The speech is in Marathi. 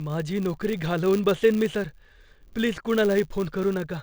माझी नोकरी घालवून बसेन मी, सर. प्लीज कुणालाही फोन करू नका.